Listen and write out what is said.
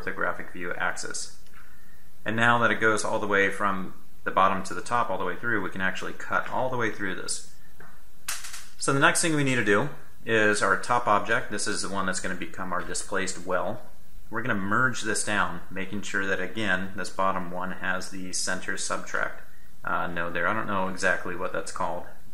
orthographic view axis. And now that it goes all the way from the bottom to the top all the way through, we can actually cut all the way through this. So the next thing we need to do is our top object. This is the one that's going to become our displaced well. We're going to merge this down, making sure that, again, this bottom one has the center subtract uh, node there. I don't know exactly what that's called,